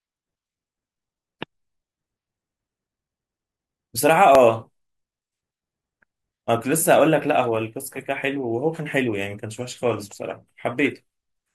بصراحة اه أنا كنت لسه هقول لك لا هو القصة كده كده حلو وهو كان حلو يعني ما كانش وحش خالص بصراحة حبيته